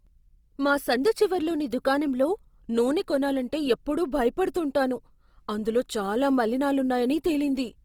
మా సందు చివర్లోని దుకాణంలో నూనె కొనాలంటే ఎప్పుడూ భయపడుతుంటాను. అందులో చాలా మలినాలున్నాయని తేలింది.